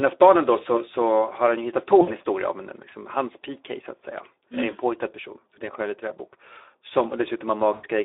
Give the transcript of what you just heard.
Midnattsbarnen då så, så, har han ju hittat på historia om en, liksom, hans PK så att säga. Mm. är en mm. påhittad person, för det är en skönlitterär bok. Som dessutom har magiska